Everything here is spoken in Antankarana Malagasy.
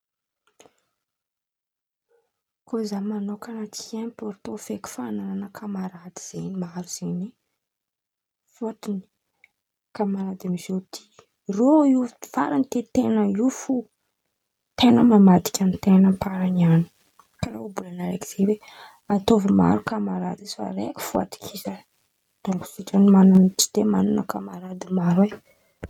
Kô za manôkan̈a tsy impôrtan feky fanan̈ana kamarady zen̈y maro zen̈y e! Fôtiny kamarady amiziô ty reo io faran̈y tian-ten̈a io fo ten̈a mamadika ten̈a amparan̈y an̈y karàha ohabolan̈a raiky zay oe ataovy maro kamarady ho izy fa raiky fo atokisa, dônko sitran̈y man̈ana tsy de man̈ana kamarady maro e.